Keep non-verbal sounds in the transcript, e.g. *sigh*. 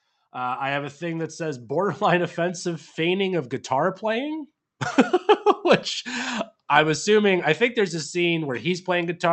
Uh, I have a thing that says borderline offensive feigning of guitar playing, *laughs* which I'm assuming. I think there's a scene where he's playing